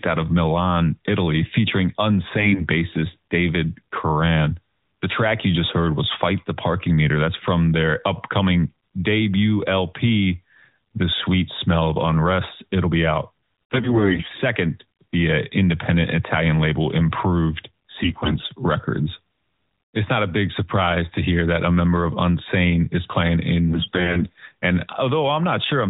out of Milan, Italy, featuring Unsane bassist David Curran. The track you just heard was Fight the Parking Meter. That's from their upcoming debut LP, The Sweet Smell of Unrest. It'll be out February 2nd via independent Italian label Improved Sequence Records it's not a big surprise to hear that a member of Unsane is playing in this band. And although I'm not sure I'm